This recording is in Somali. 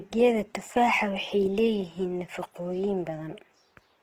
Dalagyada tufaaxa waxay leeyihiin nafaqooyin badan.